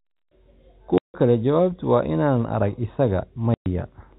Kuwa kale, jawaabtu waa inaanan arag isaga: "Maya."